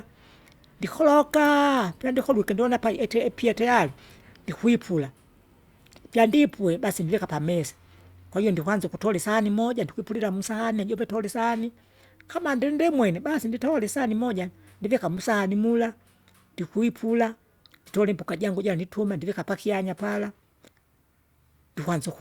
ndikoloka, pyandikolwike ndiwona apa ite ipyete tayari ndikwipula, pyandipue basi ndivika pamesa kwahiyo ndikwanza ukutula isahani moja, ndikwipulila musahani jive tora isahani isahan, kama ndindimwenebasi nditola isahani moja ndivika musahani mula ndikwipula, nditola imboka jangu nituma ndivika pakyanya pala. Ndikwanza